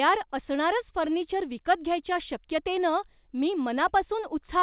तयार असणारंच फर्निचर विकत घ्यायच्या शक्यतेनं मी मनापासून उत्साहात